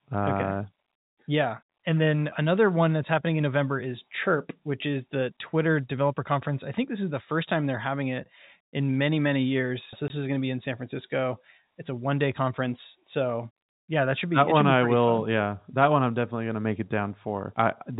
Uh, okay. Yeah. And then another one that's happening in November is Chirp, which is the Twitter developer conference. I think this is the first time they're having it in many, many years. So this is going to be in San Francisco. It's a one day conference. So yeah, that should be that one. Be I will. Fun. Yeah, that one I'm definitely going to make it down for. I,